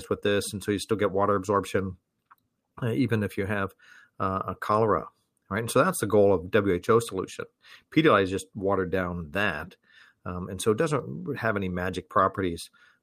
with this, and so you still get water absorption uh, even if you have uh, a cholera. Right, and so that's the goal of WHO solution. Pedialyte is just watered down that, um, and so it doesn't have any magic properties